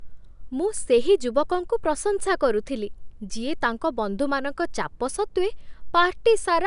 ମୁଁ ସେହି ଯୁବକକୁ ପ୍ରଶଂସା କରୁଥିଲି, ଯିଏ ତାଙ୍କ ବନ୍ଧୁମାନଙ୍କ ଚାପ ସତ୍ତ୍ୱେ, ପାର୍ଟି ସାରା